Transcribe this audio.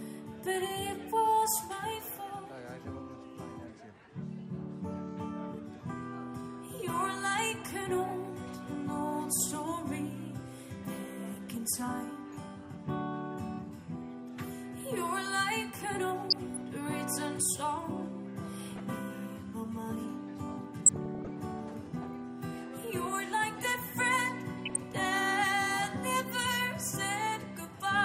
like an old, an old story back in time. You're like an old written song in my mind.